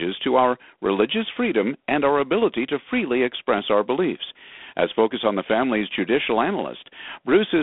to our religious freedom and our ability to freely express our beliefs. As Focus on the Family's judicial analyst, Bruce is